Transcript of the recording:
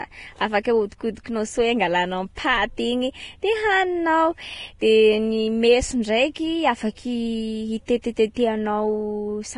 afaky ahodikodikinao soa i angalanao paty igny i, de haninao. De ny meso ndraiky, afaky hitetetetehanao